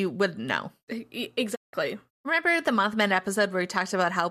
wouldn't know. Exactly. Remember the Mothman episode where we talked about how